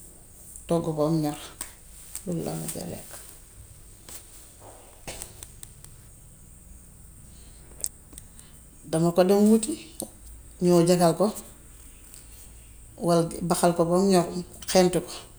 toggu ko bam ñor balaaŋ koo lekk. Dama ko doon wuti, ñów jegal ko wal baxal ko bam ñor, xeeñtu ko,